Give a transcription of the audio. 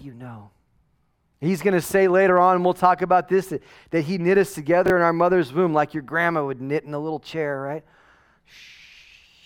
you know. He's going to say later on, and we'll talk about this, that, that he knit us together in our mother's womb like your grandma would knit in a little chair, right?